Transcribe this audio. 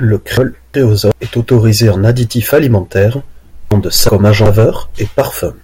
Le créosol est autorisé en additif alimentaire, comme agent de saveur et parfum.